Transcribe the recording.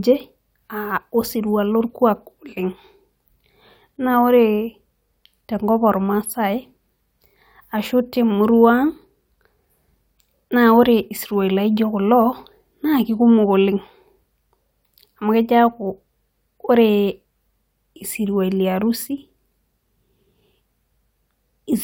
oje, aa osirua lorkuaak oleng. naa ore tenakop oormaasae ashu temurua ang.na ore isiruai laijo kulo naa kikumok oleng. amu kejo aaku ore isiruai liarusi,